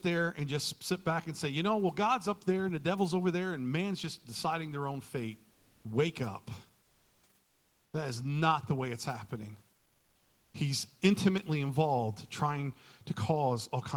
there and just sit back and say, you know, well, God's up there and the devil's over there and man's just deciding their own fate. Wake up. That is not the way it's happening. He's intimately involved, trying to cause all